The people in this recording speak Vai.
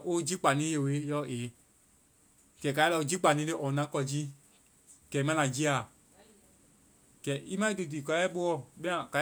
o, jii kpandi ŋjii we. Ii lɔ aa. kɛkaiɛ lɔ jii kpandi ŋjii ɔɔ na ŋ kɔ jii. Kɛ ii ma na jiiɛ a. Kɛ, i ma wo ii to tii kaiɛ boɔ. Bɛma,